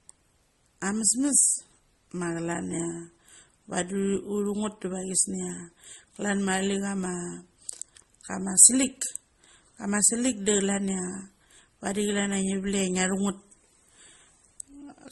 amesmes ma klan chia vadinnthu chia ngat diva chusnia klan mali kam, kama slik, ama slik de klan chia, vadi klan chia ngia chu ngat